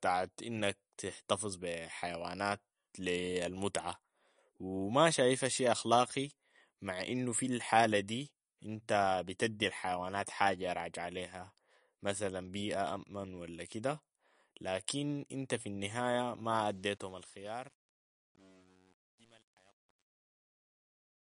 بتاعت إنك تحتفظ بحيوانات لي المتعة و ما شايفة شي أخلاقي مع انو في الحالة دي انت بتدي الحيوانات حاجة راجة ليها، مثلا بيئة اامن من ولا كده، لكن انت في النهاية ما اديتهم الخيار و دي ما الحياة الطبيعية بتاعتهم.